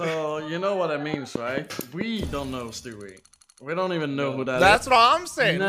So, you know what that means, right? We don't know Stewie. We don't even know who that That's is. what I'm saying. Never